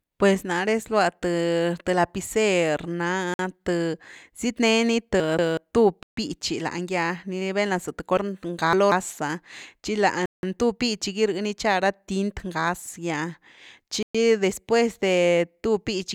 Pues naré zlua th-th lapicer na ah. th zyet neni th tub bítchy lany gy ah velna za th color ngaz ‘a tchi lany tub bitchy gi ni rh ni tcha ra tint ngaz gy’a tchi después de tub bitchu